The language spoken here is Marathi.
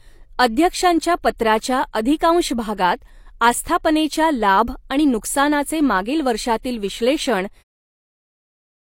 अध्यक्षांच्या पत्राच्या अधिकांश भागात, आस्थापनेच्या लाभ आणि नुकसानाचे मागील वर्षातील विश्लेषण समाविष्ट असते.